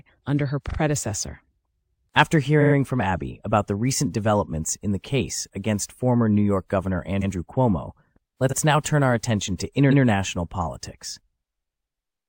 under her predecessor. After hearing from Abby about the recent developments in the case against former New York Governor Andrew Cuomo, Let's now turn our attention to international politics.